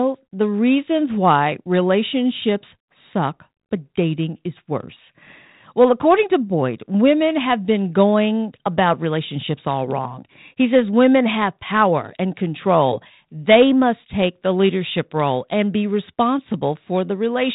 wrote The Reasons Why Relationships Suck, but Dating is Worse. Well, according to Boyd, women have been going about relationships all wrong. He says women have power and control. They must take the leadership role and be responsible for the